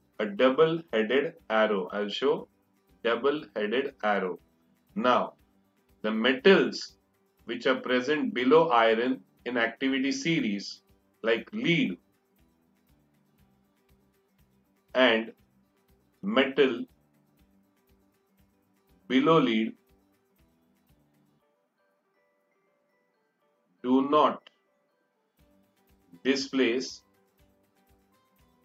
a double headed arrow. I'll show double headed arrow. Now the metals which are present below iron in activity series like lead and metal below lead do not displace